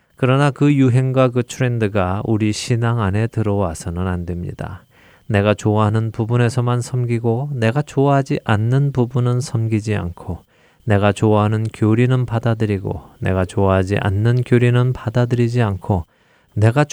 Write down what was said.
그러나 그 유행과 그 트렌드가 우리 신앙 안에 들어와서는 안 됩니다. 내가 좋아하는 부분에서만 섬기고 내가 좋아하지 않는 부분은 섬기지 않고 내가 좋아하는 교리는 받아들이고 내가 좋아하지 않는 교리는 받아들이지 않고 내가